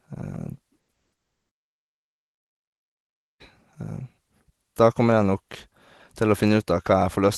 Da kommer jeg nok til å finne ut av hva jeg får lyst